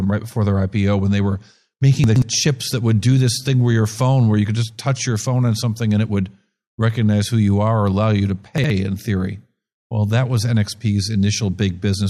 them right before their IPO when they were making the chips that would do this thing where your phone where you could just touch your phone on something and it would recognize who you are or allow you to pay in theory. Well, that was NXP's initial big business,